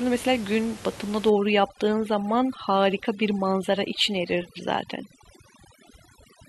mesela gün batımına doğru yaptığın zaman harika bir manzara için erir zaten.